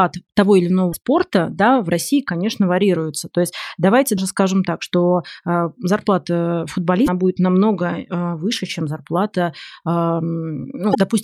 того или иного спорта, да, в России, конечно, варьируется. То есть давайте даже скажем так, что э, зарплата футболиста, она будет намного э, выше, чем зарплата, э, ну, допустим,